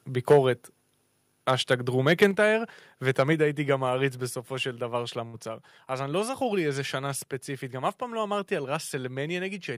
הביקורת אשטג דרו מקנטייר, ותמיד הייתי גם מעריץ בסופו של דבר של המוצר. אז אני לא זכור לי איזה שנה ספציפית, גם אף פעם לא אמרתי על ראסלמניה נגיד שהייתה